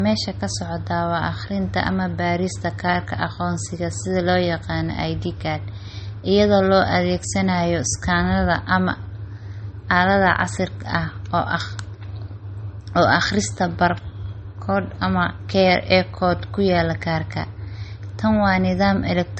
mesha kasocota waa aqrinta ama barista karka aqonsiga sidhaa loo yaqano Id Card iyadoo loo adegsanayo scanada ama calada casirka ah oo aqrista barcode ama kra code ku yala karka tan wa nidham